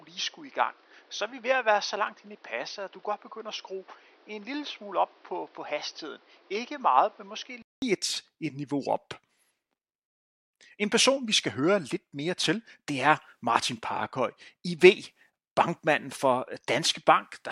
lige skulle i gang, så er vi ved at være så langt hen i passet, at du godt begynder at skrue en lille smule op på, på hastigheden. Ikke meget, men måske lige et, et niveau op. En person, vi skal høre lidt mere til, det er Martin Parkhøj i V, bankmanden for Danske Bank, der